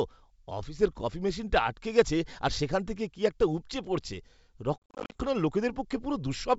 অফিসের কফি মেশিনটা আটকে গেছে আর সেখান থেকে কি একটা উপচে পড়ছে। রক্ষণাবেক্ষণের লোকেদের পক্ষে পুরো দুঃস্বপ্ন!